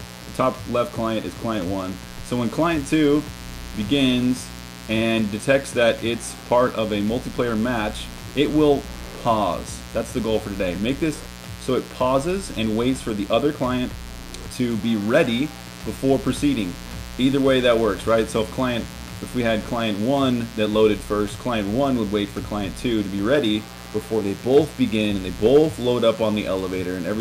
top left client is client one. So when client two begins and detects that it's part of a multiplayer match, it will pause. That's the goal for today. Make this so it pauses and waits for the other client to be ready before proceeding. Either way that works, right? So if client, if we had client one that loaded first, client one would wait for client two to be ready before they both begin and they both load up on the elevator and